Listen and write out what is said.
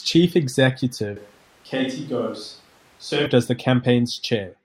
Chief Executive, Katie Ghose, served as the campaign's chair.